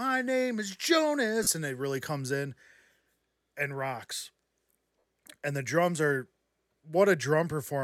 my name is Jonas and it really comes in and rocks. And the drums are what a drum performance.